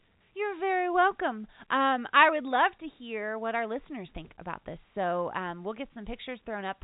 You're very welcome. Um, I would love to hear what our listeners think about this. So um, we'll get some pictures thrown up